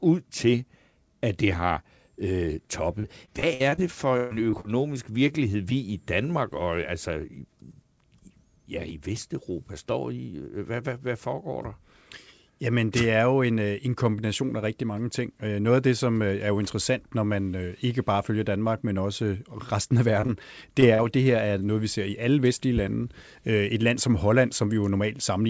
ud til, at det har øh, toppet. Hvad er det for en økonomisk virkelighed, vi i Danmark og altså ja, i Vesteuropa står i? Hvad, hvad, hvad foregår der? Jamen, det er jo en, øh, en kombination af rigtig mange ting. Øh, noget af det, som øh, er jo interessant, når man ikke bare følger Danmark, men også resten af verden, det er jo, det her er noget, vi ser i alle vestlige lande. Et land som Holland, som vi jo normalt sammenligner